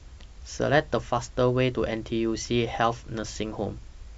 Select The fastest Way to N T U C Health Nursing Home